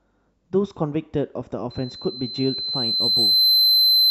those convicted of the offence could be jailed fined or both